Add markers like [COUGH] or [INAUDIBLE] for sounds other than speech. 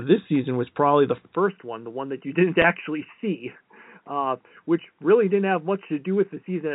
of this season was probably the first one, the one that you [LAUGHS] didn't actually see, uh, which really didn't have much to do with the season